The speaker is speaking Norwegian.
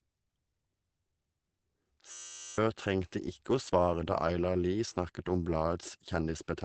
Hør trengte ikke å svare da Aylar Lie snakket om bladets kjendisbetaling.